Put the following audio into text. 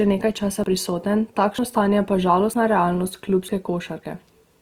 že nekaj časa prisoten, takšno stanje pa žalostna realnost klubske košarke.